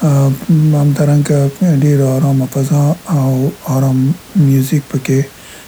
ا همدارنګه ډيره ارامه فضا او ارام موزیک په کې